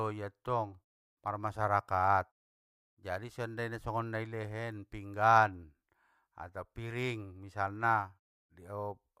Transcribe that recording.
ia tong marmasyarakat. Jadi seandaina songon nai lehen, pinggan, ato piring misalna, di op-parabot